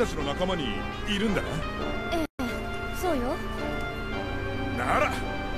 たちの仲間にいるんだなええそうよなら